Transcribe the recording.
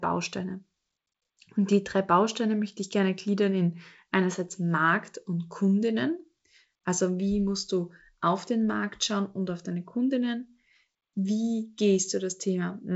Bausteine? Und die drei Bausteine möchte ich gerne gliedern in einerseits Markt und Kundinnen. Also wie musst du auf den Markt schauen und auf deine Kundinnen? Wie gehst du das Thema